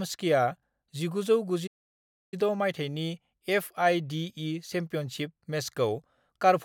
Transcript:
काम्स्कीया 1996 माइथायनि FIDE. Championship मेचखौ